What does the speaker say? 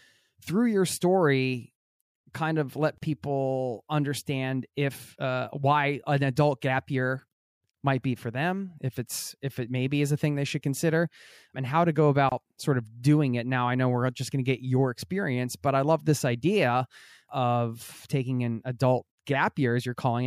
through your story kind of let people understand if uh, why an adult gap year might be for them if it's if it maybe is a thing they should consider and how to go about sort of doing it now i know we're just going to get your experience but i love this idea of taking an adult gap year as you're calling